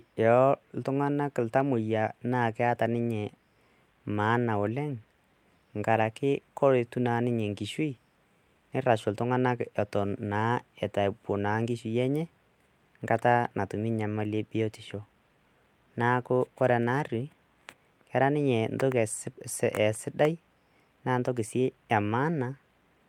yoltung'anak iltamoyia naa keeta ninye maana oleng nkaraki koretu naa ninye nkishui neirrashu iltung'anak eton naa etaipo naa nkishui enye nkata natumi nyamali ebiotisho naaku kore ena arri kera ninye ntoki esidai naa ntoki sii e maana